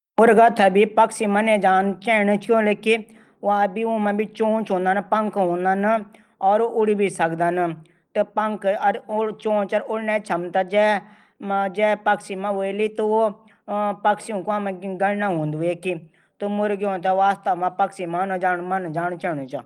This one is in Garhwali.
मुर्गा थै भी पक्षी मने जाणू चैणू चा। किले की ऊमा भि चोंच हूदन पंख हूदन। और ऊ उडी भी सकदन। और जै मा पःख और चोंच हूदी ऊडी सकदू ऊ पक्षी कैटेगरी मा आःदू।